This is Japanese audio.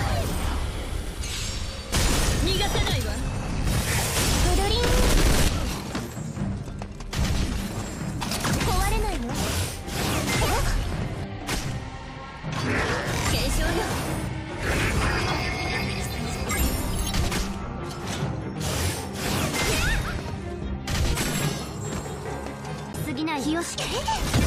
逃がさない